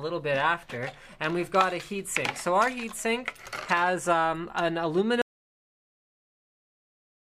little bit after. And we've got a heatsink. So our heatsink has um, an aluminum